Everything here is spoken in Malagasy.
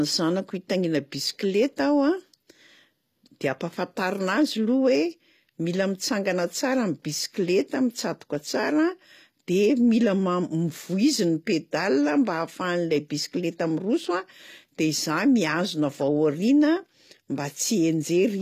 ny zanako hitaingina bisikleta aho a dia ampahafantarina azy loha hoe mila mitsangana tsara ny bisikleta mitsatoka tsara de mila ma- m- voiziny ny pedala mba ahafahan'lay bisikleta miroso a de za mihazona avy ao aoriana mba tsy hienjera